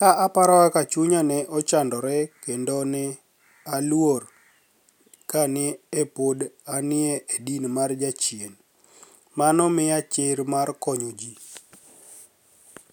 Ka aparo kaka chuniya ni e chanidore kenido ni e aluor kani e pod ani e dini mar jachieni, mano miya chir mar koniyo ji.